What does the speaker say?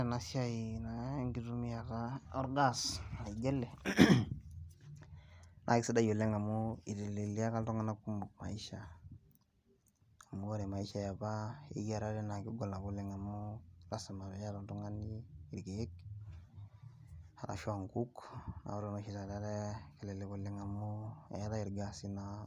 ena siai enkitumiata naa or gas laijo ele, naa kisidai oleng, amu iteleleika iltunganak kumok maisha, amu ore maisha apa eyiarare naa kegol apa amu lasima pee iyata, ok lotungana irkeek arashu aa nkuk, ore oshi taata etaakelelek Oleng amu keetae irgaasi